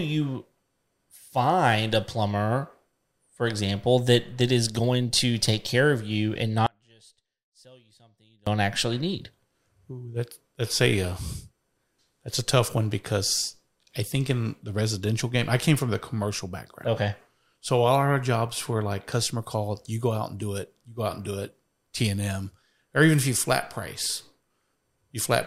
you find a plumber, for example, that that is going to take care of you and not don't actually need? Ooh, that's that's a uh, that's a tough one because I think in the residential game, I came from the commercial background. Okay. So all our jobs were like customer call, you go out and do it, you go out and do it, T and M, or even if you flat price, you flat